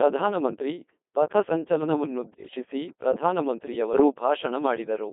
ಪ್ರಧಾನಮಂತ್ರಿ ಫಥಸಂಚಲನವನ್ನುದ್ದೇಶಿಸಿ ಪ್ರಧಾನ ಮಂತ್ರಿಯವರು ಭಾಷಣ ಮಾಡಿದರು